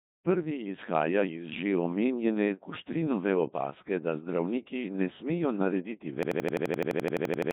Prvi izhaja iz že omenjene kuštrinove opazke, da zdravniki ne smejo narediti plača